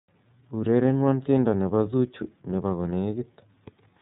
urerenwon tiendo nebo zuchu nebo konegit